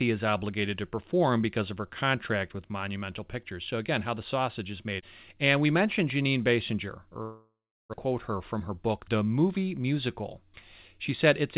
is obligated to perform because of her contract with Monumental Pictures. So, again, how the sausage is made. And we mentioned Jeanine Basinger quote her from her book, The Movie Musical. She said, It's